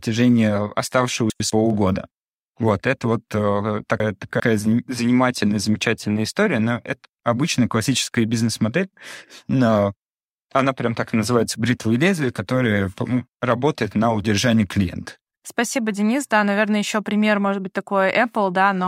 протяжении оставшегося полугода. Вот, это вот такая, такая занимательная, замечательная история, но это обычная классическая бизнес-модель, но она прям так и называется бритвы лезвия, которая работает на удержание клиента. Спасибо, Денис. Да, наверное, еще пример может быть такой Apple, да,